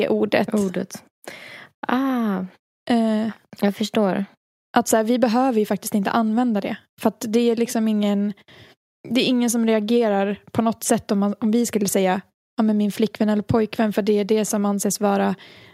ordet. Ordet. Ah, eh, jag förstår. Att så här, vi behöver ju faktiskt inte använda det. För att det är liksom ingen, det är ingen som reagerar på något sätt om, man, om vi skulle säga ja, men min flickvän eller pojkvän för det är det som anses vara